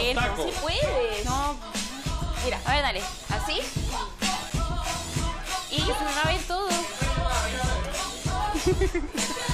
Si puedes. No. Mira, a ver, dale. Así.